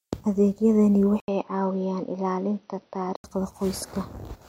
Adeegyadani waxay caawiyaan ilaalinta taariikhda qoyska.